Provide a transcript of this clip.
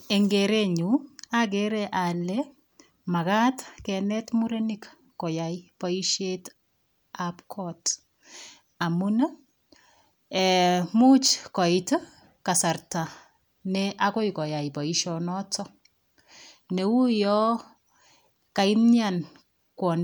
eng kerenyu akere ale makat kenet murenik koyai boishetab kot amun much koit kasarta ne akoi koyai boishonoto neuyoo kaimyan